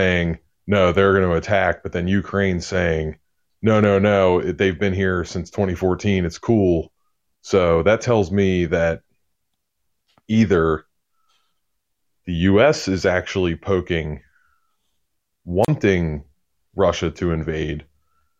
saying no, they're going to attack. But then Ukraine's saying no, no, no. They've been here since 2014. It's cool. So that tells me that either the U.S. is actually poking, wanting Russia to invade